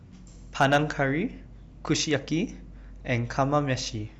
Panang Curry Kushiyaki and Kamameshi